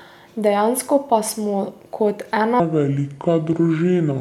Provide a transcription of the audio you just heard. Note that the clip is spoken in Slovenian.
Dejansko pa smo kot ena velika družina.